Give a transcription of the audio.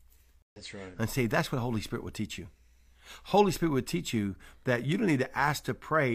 That's right. And see, that's what Holy Spirit will teach you. Holy Spirit would teach you that you don't need to ask to pray